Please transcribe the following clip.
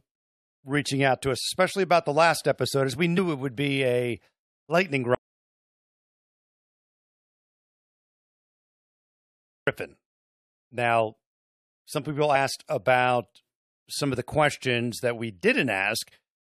reaching out to us, especially about the last episode, as we knew it would be a lightning Griffin. Now, some people asked about some of the questions that we didn't ask.